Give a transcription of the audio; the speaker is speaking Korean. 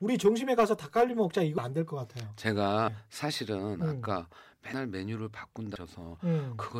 우리 정심에 가서 닭갈비 먹자 이거는 안 될 것 같아요. 제가 예. 사실은 음. 아까 맨날 메뉴를 바꾼다고 그러셔서 음. 그거